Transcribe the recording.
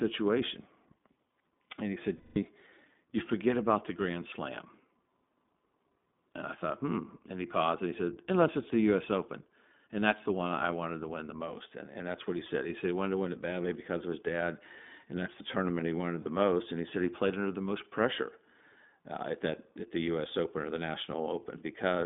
situation. And he said, Jimmy, you forget about the Grand Slam. And I thought, hmm. And he paused and he said, unless it's the U.S. Open and that's the one I wanted to win the most. And, and that's what he said. He said he wanted to win it badly because of his dad, and that's the tournament he wanted the most. And he said he played under the most pressure uh, at that at the U.S. Open or the National Open because